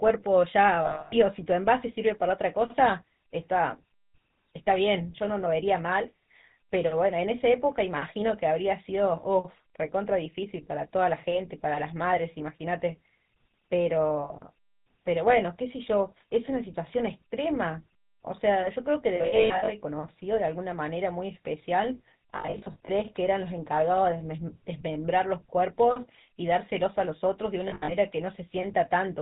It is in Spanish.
cuerpo ya vacío, si tu envase sirve para otra cosa, está, está bien. Yo no lo vería mal. Pero bueno, en esa época imagino que habría sido, uf, recontra difícil para toda la gente, para las madres, imagínate. Pero, pero bueno, qué sé yo, es una situación extrema. O sea, yo creo que deberían haber reconocido de alguna manera muy especial a esos tres que eran los encargados de desmem- desmembrar los cuerpos y dárselos a los otros de una manera que no se sienta tanto,